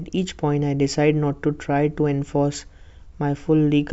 at each point I decided not to try to enforce my full legal